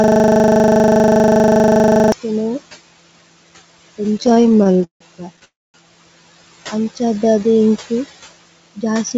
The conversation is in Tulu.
തസ്തേ നു ഏന്ജോയ് മല്പേ। അന്ഛ ദാദ ഏന്കു ജസി